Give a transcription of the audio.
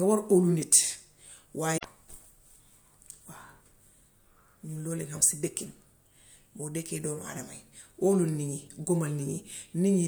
war a óolu nit. Waaye Waaw. Ñun loolu lañ ham si dëkkin. Boo dëkkeek doom-aadma yi óolul nit ñi, gomël nit ñi. Nit